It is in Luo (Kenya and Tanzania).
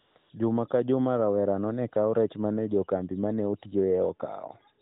Juma ka juma rawerano ne kawo rech ma ne jo kambi ma ne otiyoe okawo.